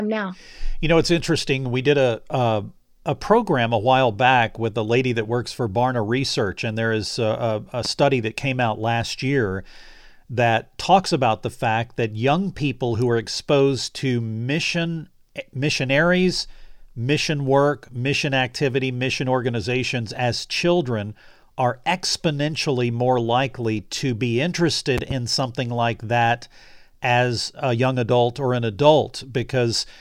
now. You know, it's interesting. We did a. a, a program a while back with a lady that works for Barna Research, and there is a, a study that came out last year that talks about the fact that young people who are exposed to mission missionaries, mission work, mission activity, mission organizations as children are exponentially more likely to be interested in something like that as a young adult or an adult because